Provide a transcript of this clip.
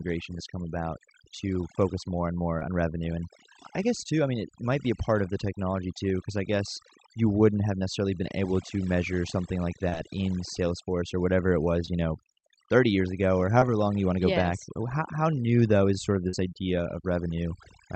integration has come about to focus more and more on revenue. And I guess too, I mean it might be a part of the technology too because I guess you wouldn't have necessarily been able to measure something like that in Salesforce or whatever it was, you know, 30 years ago or however long you want to go yes. back. How, how new, though, is sort of this idea of revenue, uh,